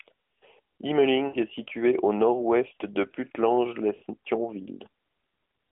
Himeling est situé au nord-ouest de Puttelange-lès-Thionville.